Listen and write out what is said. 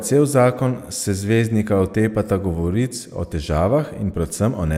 cel zakon se zvezdnika otepata govoric o težavah in predvsem o